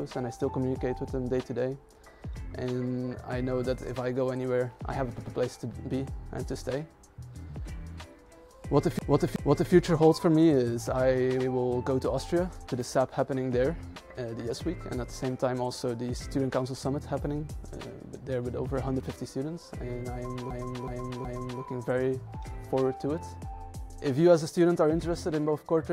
those and I still communicate with them day to day. And I know that if I go anywhere, I have a place to be and to stay. What the future holds for me is I will go to Austria to the SAP happening there, uh, the Yes Week, and at the same time also the Student Council Summit happening uh, there with over 150 students. And I am looking very forward to it. If you as a student are interested in both Kortrijk